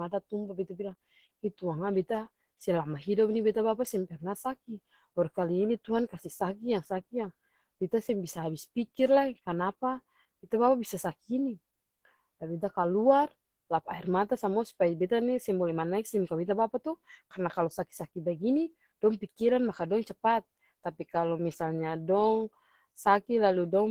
mata tumpa beta bilang ih tuanga beta selama hidup nih beta bapa seng parna saki baru kali ini tuhan kasi saki yang saki yang beta seng bisa abis pikir lai kanapa beta bapa bisa saki ini, lah beta kaluar lap aer mata samua supaya beta nih seng bole manangis dimuka beta bapa to, karna kalu saki-saki bagini dong pikirang maka dong capat, tapi kalu misalnya dong saki lalu dong